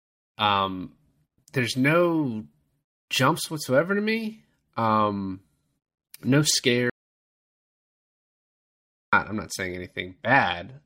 Um, there's no jumps whatsoever to me. Um, no scares. not. I'm not saying anything bad.